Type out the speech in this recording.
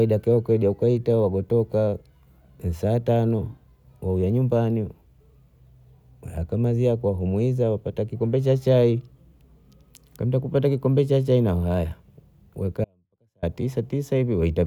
keo keo kawaita wagotoka saa tano waweja nyumbani wakamazia wakamuiza wapata kikombe cha chai kamainda kupata kikombe cha chai wakaa saa tisa tisa hivi waita